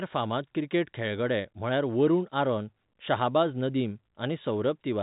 फामाद क्रिकेट खेळगडे म्हळ्यार वरुण आरोन, शाहबाज नदीम, आनी सौरभ तिवारी.